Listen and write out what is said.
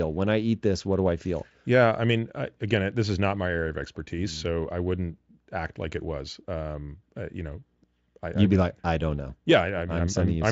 When I eat this, what do I feel? Yeah. I mean, I, again, this is not my area of expertise, mm-hmm. so I wouldn't act like it was. Um, uh, you know, I, You'd I, be like, I don't know. Yeah, I, am mean, I'm, I'm,